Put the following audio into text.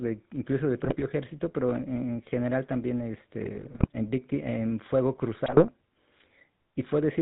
de, incluso del propio ejército, pero en, en general también, este, en victi- en fuego cruzado. Y fue decir